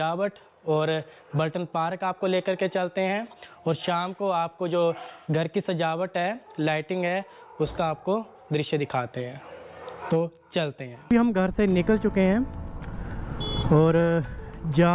सजावट और बल्टन पार्क आपको लेकर के चलते हैं और शाम को आपको जो घर की सजावट है लाइटिंग है उसका आपको दृश्य दिखाते हैं तो चलते हैं अभी हम घर से निकल चुके हैं और जा